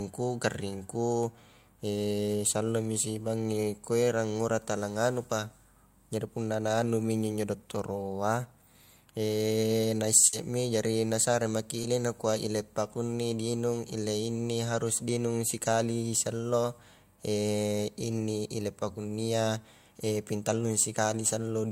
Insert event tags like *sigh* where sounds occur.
anungku garringku *hesitation* sallomi sibangngi kuerang ngura tala nganupa, jari punna naanumi injo njo dottoroa, *hesitation* naisse mi jari nasare maki ilenakua ile pakunni di inung ile inni harus di inung sikali siallo, *hesitation* inni ile pakunnia *hesitation* ping tallu sikali siallo